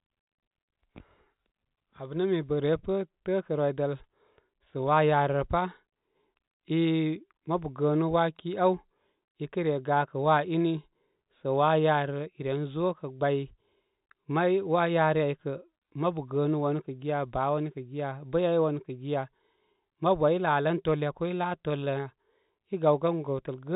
Abə nə mi re təəkə rwidəl sə waa yari rə pá. i mabu gəənu, waaki áw, ikə re gakə waa ini sə waa yari rə, iren zokə gbay may waayari a kə mabu gəənúú wanu kə giya? Baa wani kə giya? Bəyay wanu kə giya? Mabu ai i laalan tol ya ko ilaal lə ya? I gáw gan gáwtəl